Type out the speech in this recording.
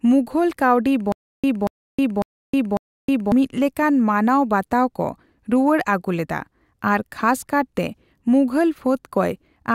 ᱢᱩᱜᱷᱚᱞ ᱠᱟᱹᱣᱰᱤ ᱢᱤᱫ ᱞᱮᱠᱟᱱ ᱢᱟᱱᱟᱣ ᱵᱟᱛᱟᱣᱠᱚ ᱨᱩᱣᱟᱹᱲ ᱟᱹᱜᱩ ᱞᱮᱫᱟ ᱟᱨ ᱠᱷᱟᱥ ᱠᱟᱨᱛᱮ ᱢᱩᱜᱷᱚᱞ ᱯᱷᱟᱹᱫ ᱠᱚᱭ